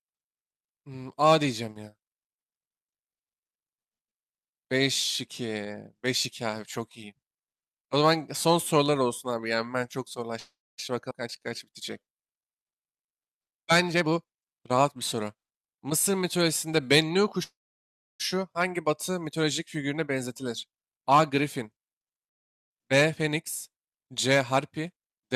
hmm, A diyeceğim ya. 5-2. 5-2 abi çok iyi. O zaman son sorular olsun abi. Yani ben çok zorlaştı. Bakalım kaç kaç bitecek. Bence bu rahat bir soru. Mısır mitolojisinde Bennu kuşu hangi batı mitolojik figürüne benzetilir? A. Griffin B. Phoenix C. Harpy